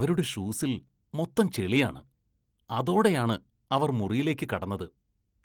അവരുടെ ഷൂസില്‍ മൊത്തം ചെളിയാണ്, അതോടെയാണ് അവര്‍ മുറിയിലേക്ക് കടന്നത്,